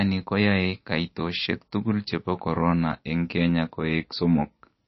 koyae kaitoshek tukul chepo korona en Kenya koek somok